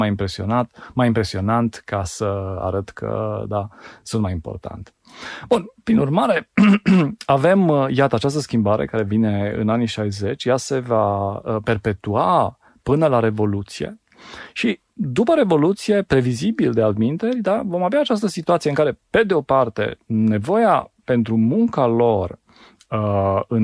mai impresionat, mai impresionant ca să arăt că, da, sunt mai important. Bun, prin urmare, avem, uh, iată, această schimbare care vine în anii 60, ea se va uh, perpetua până la Revoluție și după Revoluție, previzibil de altminteri, da, vom avea această situație în care, pe de o parte, nevoia pentru munca lor uh, în